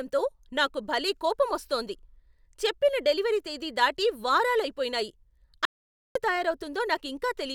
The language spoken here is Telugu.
నాకు భలే కోపమొస్తోంది. చెప్పిన డెలివరీ తేదీ దాటి వారాలు అయిపోయినాయి, తయారవుతుందో నాకింకా